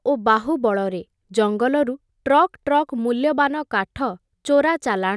ଓ ବାହୁବଳରେ ଜଙ୍ଗଲରୁ truck truck ମୂଲ୍ୟବାନ କାଠ ଚୋରାଚାଲାଣ୍